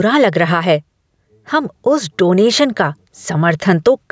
लग रहा है! हम उस डोनेशन का समर्थन तो